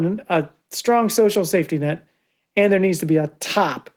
a strong social safety net, and there needs to be a top